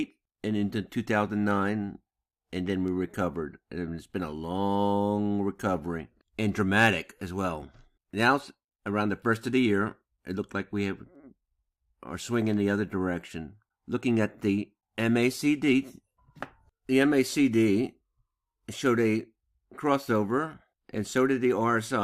and into 2009, and then we recovered. And it's been a long recovery and dramatic as well. Now, around the first of the year, it looked like we have or swing in the other direction. Looking at the MACD, the MACD showed a crossover, and so did the RSI,